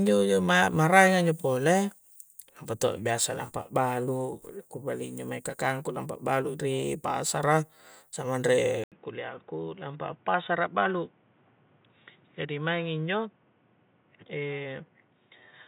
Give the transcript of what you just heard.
injo' ma' mareanga' injo' pole, lampa' to' biasa, lampa' balu, ku bali' injo' mae' kakangku nampa balu' ri' pasara samang ri' kulliangku' nampa' pasara' balu' jadi maeng' njo', e'